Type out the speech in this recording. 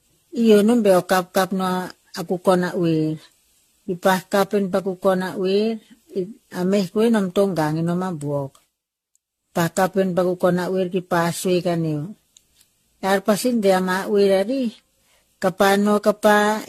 ioh roh beo kapkap no a kukon a oer. Kipa kap en a kukon a oer, a meh ko nam to gang nom a buok. Pa kap en a kukon a oer kipa sue kaneo, ear pasi deh ama oer ari kapa no kapa